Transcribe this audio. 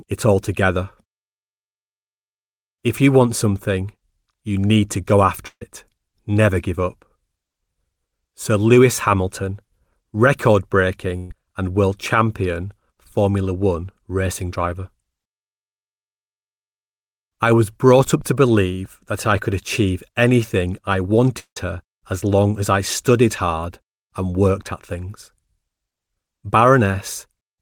it all together. If you want something, you need to go after it. Never give up. Sir Lewis Hamilton, record breaking and world champion Formula One racing driver. I was brought up to believe that I could achieve anything I wanted to as long as I studied hard and worked at things. Baroness